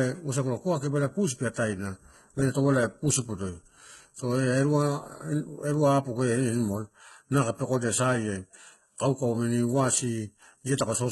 ela kuake ba pusi peataena ini torolai pusi podoi. So, eh ia erua apogu eh ia animal nalo kai pekodia saia, kauko namini wasi, ia taka